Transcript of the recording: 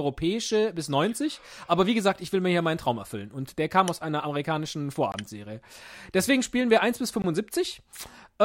europäische bis 90. Aber wie gesagt, ich will mir hier meinen Traum erfüllen. Und der kam aus einer amerikanischen Vorabendserie. Deswegen spielen wir 1 bis 75.